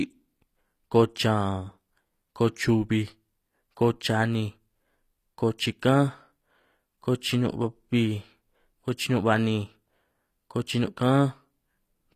ko chan, ko chubij, ko cha'ninj, ko chikaanj, ko chinun' bij, ko yinun' baninj, ko chinun' kaanj,